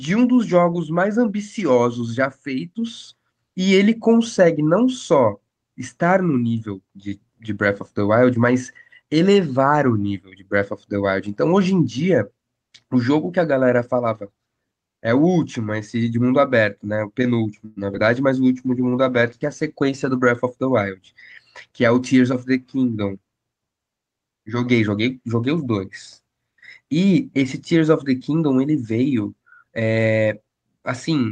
de um dos jogos mais ambiciosos já feitos, e ele consegue não só estar no nível de, de Breath of the Wild, mas elevar o nível de Breath of the Wild. Então, hoje em dia, o jogo que a galera falava é o último, esse de mundo aberto, né? O penúltimo, na verdade, mas o último de mundo aberto, que é a sequência do Breath of the Wild, que é o Tears of the Kingdom. Joguei, joguei, joguei os dois. E esse Tears of the Kingdom, ele veio, é, assim,